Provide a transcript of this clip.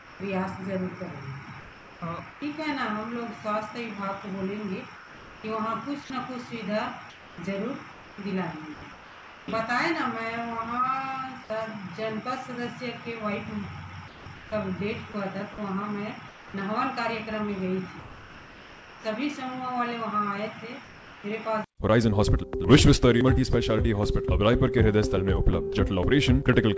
प्रयास जरूर करेंगे और हाँ, ठीक है ना हम लोग स्वास्थ्य विभाग को बोलेंगे कि वहाँ कुछ ना कुछ सुविधा जरूर दिलाएंगे बताए ना मैं वहाँ जनपद सदस्य के वाइफ का डेट हुआ था तो वहाँ मैं नहवन कार्यक्रम में गई थी सभी समूह वाले वहाँ आए थे मेरे पास होराइजन हॉस्पिटल विश्व स्तरीय मल्टी स्पेशलिटी हॉस्पिटल अब रायपुर के हृदय स्थल में उपलब्ध जटिल ऑपरेशन क्रिटिकल